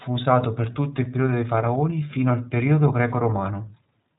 fu usato per tutto il periodo dei faraoni fino al Periodo greco-romano.